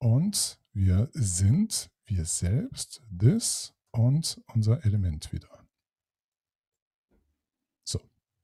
und wir sind wir selbst, this und unser Element wieder.